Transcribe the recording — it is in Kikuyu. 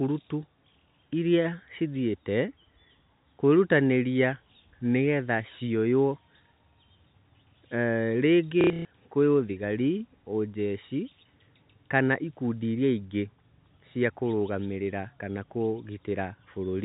kurutu iria cithiĩte kwĩrutanĩria nĩgetha cioywo, rĩngĩ kwĩ ũthigari, ũnjeci, kana ikundi iria ingĩ cia kũrũgamĩrĩra kanakũgitĩra bũrũri.